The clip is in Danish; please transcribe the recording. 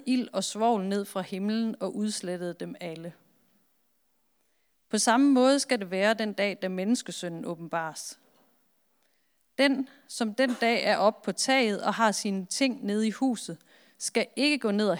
ild og svovl ned fra himlen og udslettede dem alle. På samme måde skal det være den dag, da menneskesønnen åbenbares. Den, som den dag er oppe på taget og har sine ting nede i huset, skal ikke gå ned og